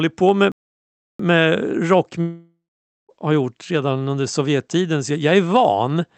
hållit på med, med, rockmusik har gjort redan under Sovjettiden, så jag, jag är van.